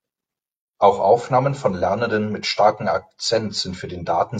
Auch Aufnahmen von Lernenden mit starkem Akzent sind für den Datensatz